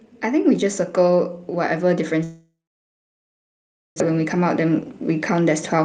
I think we just circle whatever differences when we come out then we count there's twelve then ya lor